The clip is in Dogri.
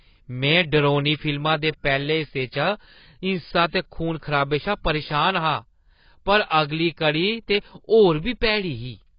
मैं डरौनी फिल्मा दे पैह्‌ले हिस्से च हिंसा ते खून-खराबे शा परेशान हा, पर अगली कड़ी ते होर बी भैड़ी ही।